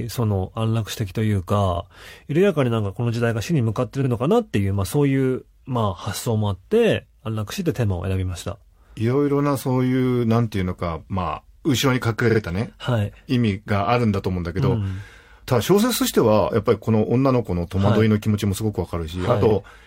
その安楽死的というか緩やかになんかこの時代が死に向かってるのかなっていう、まあ、そういうまあ発想もあって安楽死ってテーマを選びましたいろいろなそういうなんていうのかまあ後ろに隠れたね、はい、意味があるんだと思うんだけど、うんただ小説としては、やっぱりこの女の子の戸惑いの気持ちもすごくわかるし、はい、あと、